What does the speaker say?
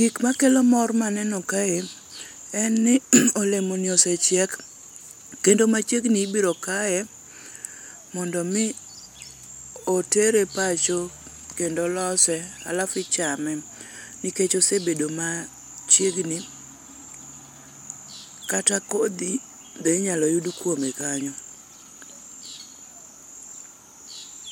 Gikmakelo mor maneno kae en ni olemoni osechiek kendo machiegni ibiro kaye mondo omi otere pacho kendo lose alafu ichame nikech osebedo machiegni kata kodhi be inyalo yud kuome kanyo.